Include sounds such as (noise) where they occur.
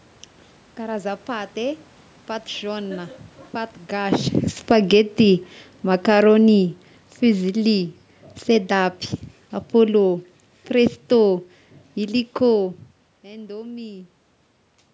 (noise) Karaza paty eh: paty zôna, (noise) paty gasy, spaghetti, makaroni, fuzily, sedapy, apollo, presto, illico, indomie.